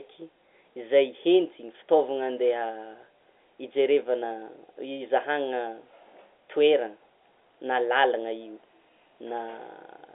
araiky izay hentina fitaovana andeha hijerevana hizahana toerana, ,na lalana io; na